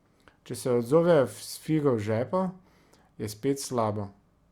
Če se odzovejo s figo v žepu, je spet slabo.